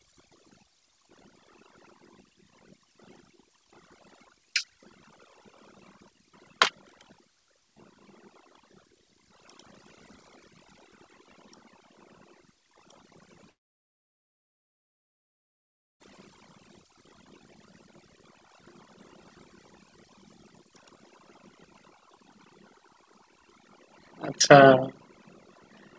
আচ্ছা